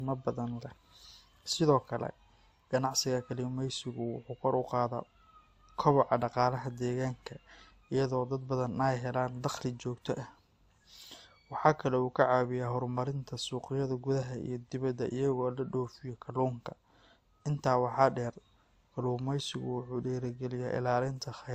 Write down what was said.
badan leh. Sidoo kale, ganacsiga kalluumeysigu wuxuu kor u qaadaa koboca dhaqaalaha deegaanka, iyadoo dad badan ay helaan dakhli joogto ah. Waxaa kale oo uu ka caawiyaa horumarinta suuqyada gudaha iyo dibedda iyadoo loo dhoofiyo kalluunka. Intaa waxaa dheer, kalluumeysigu wuxuu dhiirrigeliyaa ilaalinta